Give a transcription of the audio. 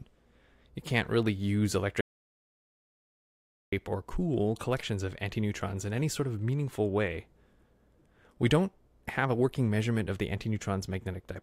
You can't really use electric shape, or cool collections of antineutrons in any sort of meaningful way. We don't have a working measurement of the antineutron's magnetic